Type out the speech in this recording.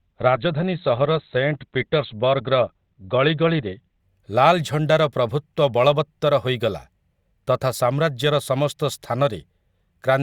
ରାଜଧାନୀ ସହର ସେଣ୍ଟ ପିଟର୍ସବର୍ଗର ଗଳିଗଳିରେ ଲାଲଝଣ୍ଡାର ପ୍ରଭୁତ୍ୱ ବଳବତ୍ତର ହୋଇଗଲା ତଥା ସାମ୍ରାଜ୍ୟର ସମସ୍ତ ସ୍ଥାନରେ